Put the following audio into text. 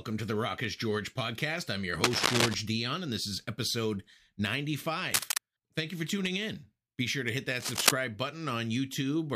to the Rock is George podcast. I'm your host, George Dionne, and this is episode 95. Thank you for tuning in. Be sure to hit that subscribe button on YouTube